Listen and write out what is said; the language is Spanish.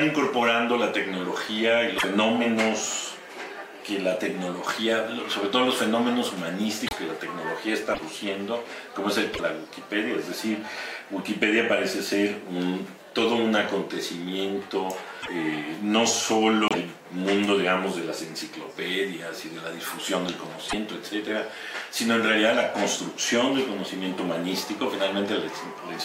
incorporando la tecnología y los fenómenos que la tecnología, sobre todo los fenómenos humanísticos que la tecnología está produciendo, como es el la Wikipedia, es decir, Wikipedia parece ser un todo un acontecimiento, eh, no solo el mundo, digamos, de las enciclopedias y de la difusión del conocimiento, etcétera, sino en realidad la construcción del conocimiento humanístico. Finalmente, la